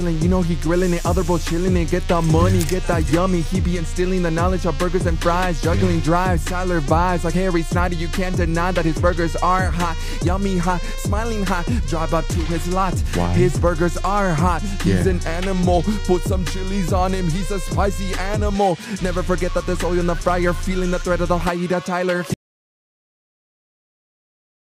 you know he grilling it. Other bros chilling and get that money, get that yummy. He be instilling the knowledge of burgers and fries, juggling drives, Tyeler vibes like Harry Snyder. You can't deny that his burgers are hot, yummy hot, smiling hot. Drive up to his lot, Why? his burgers are hot. He's yeah. an animal, put some chilies on him. He's a spicy animal. Never forget that there's oil in the fryer, feeling the threat of the hyena Tyeler. He's